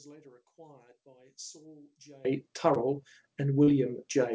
later acquired by Saul J. Turell and William J.